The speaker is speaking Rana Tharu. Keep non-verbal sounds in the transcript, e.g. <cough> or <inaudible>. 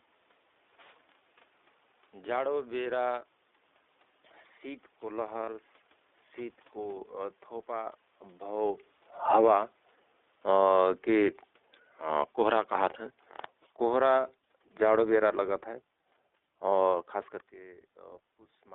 जाणो बेरा शितको लहर शितको अ थोपा भओ हवा <hesitation> के कोहरा कहत हयं । कोहरा जाणो बेरा लगतहय और खास करके <hesitation> पुष